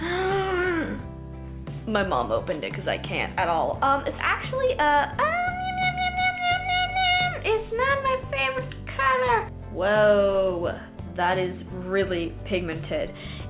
my mom opened it because I can't at all. Um, it's actually a, uh, um, it's not my favorite color. Whoa that is really pigmented.